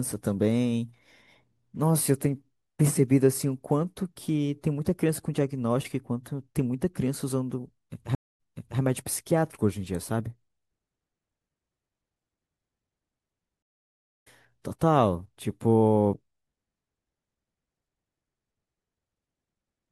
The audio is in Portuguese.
também. Nossa, eu tenho percebido assim o quanto que tem muita criança com diagnóstico e quanto tem muita criança usando remédio psiquiátrico hoje em dia, sabe? Total, tipo,